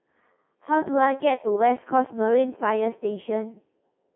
how do I get to West Coast Marine Fire Station